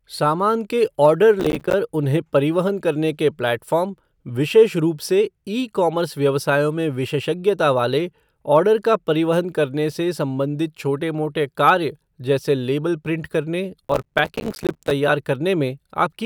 सामान के ऑर्डर ले कर उन्हें परिवहन करने के प्लेटफ़ॉर्म, विशेष रूप से ई कॉमर्स व्यवसायों में विशेषज्ञता वाले, ऑर्डर का परिवहन करने से संबंधित छोटे मोटे कार्य जैसे लेबल प्रिंट करने और पैकिंग स्लिप तैयार करने में आपकी